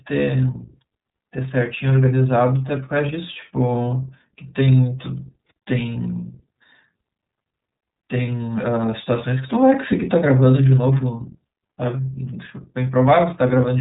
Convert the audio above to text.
ter, ter certinho organizado, até por causa disso, tipo, que tem, tu, tem, tem ah, situações que tu vai conseguir tá gravando de novo, sabe? Tipo, é bem provável que tu tá gravando de